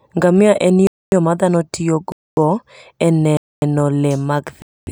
Ngamia en yo ma dhano tiyogo e neno le mag